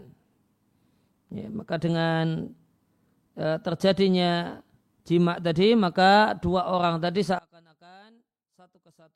Ya, maka dengan e, terjadinya jima tadi maka dua orang tadi seakan-akan satu